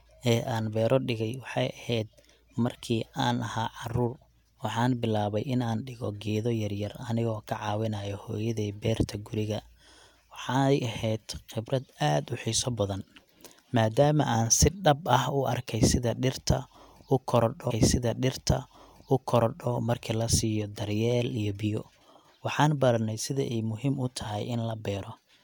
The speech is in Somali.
ee aan beero dhigay waxay ahayd markii aan ahaa carruur. Waxaan bilaabay in aan dhigo geedo yar yar anigoo ka caawinaayo hooyaday beerta guriga. Waxay eheed khibrad aad u xiiso badan, maadaama aan si dhab ah u arkay sida dhirta u korodho markii la siiyo daryeel iyo biyo. Waxaan baranay sida ay muhiim u tahay in la beero,